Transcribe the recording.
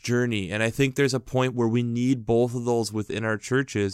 journey. And I think there's a point where we need both of those within our churches.